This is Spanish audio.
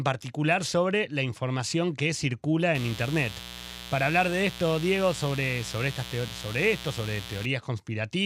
particular sobre la información que circula en Internet. Para hablar de esto, Diego, sobre, sobre, sobre esto, sobre teorías conspirativas